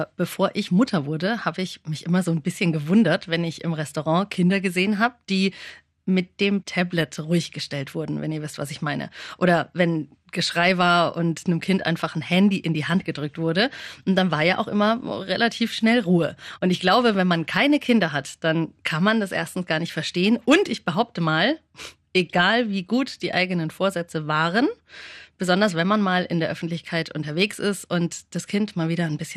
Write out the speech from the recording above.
bevor ich Mutter wurde, habe ich mich immer so ein bisschen gewundert, wenn ich im Restaurant Kinder gesehen habe, die mit dem Tablet ruhig gestellt wurden, wenn ihr wisst, was ich meine. Oder wenn Geschrei war und einem Kind einfach ein Handy in die Hand gedrückt wurde. Und dann war ja auch immer relativ schnell Ruhe. Und ich glaube, wenn man keine Kinder hat, dann kann man das erstens gar nicht verstehen. Und ich behaupte mal, egal wie gut die eigenen Vorsätze waren, Besonders wenn man mal in der Öffentlichkeit unterwegs ist und das Kind mal wieder ein bisschen